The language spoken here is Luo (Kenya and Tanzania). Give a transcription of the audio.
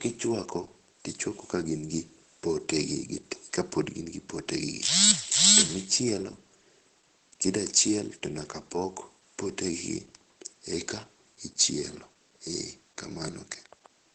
kichwako, tichwako ka gin gi potegi. To michielo, kida chiel, tonyaka pok potegi eka ichielo. E kamano.